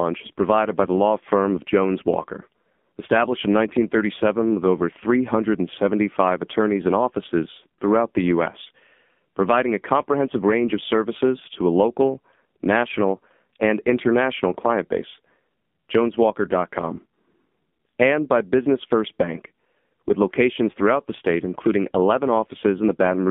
Lunch is provided by the law firm of Jones Walker. Established in 1937 with over 375 attorneys and offices throughout the U.S., providing a comprehensive range of services to a local, national, and international client base. JonesWalker.com. And by Business First Bank, with locations throughout the state, including 11 offices in the Baton